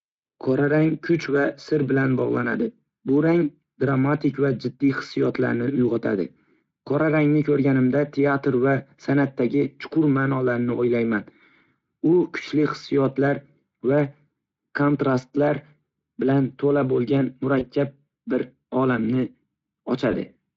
Qora rang kuch va sir bilan bog‘lanadi. Bu rang dramatik va jiddiy hissiyotlarni uyg‘otadi. Qora rangni ko‘rganimda teatr va san’atdagi chuqur ma’nolarni o‘ylayman, u kuchli hissiyotlar va kontrastlar bilan to‘la bo‘lgan murakkab bir olamni ochadi.